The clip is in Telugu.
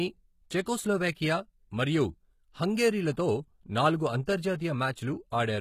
చెకోస్లోవేకియా మరియు హంగేరీలతో నాలుగు అంతర్జాతీయ మ్యాచ్లు ఆడారు.